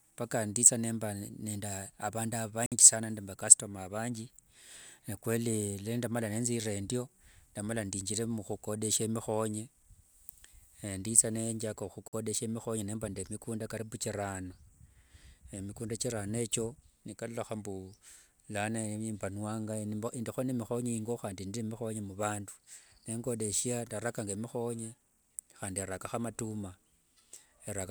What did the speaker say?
Mpaka tsinza nimba nende avandu avangi saaana vacustomer avangi, kweli lwe ndamala ninzirira endio, ndamala ndinjire muhukodeshia mihonye nditsa ninjaka hukodeshia mihonye nimba nde mikunda karibu chirano. emikunda chirano echo nikaloloha mbu lano embanuanga, endiho nemihonye ingo handi endi nemihonye muvandu, nengodeshya ndarakanga emihonye handi erakaho amatumwa, erakaho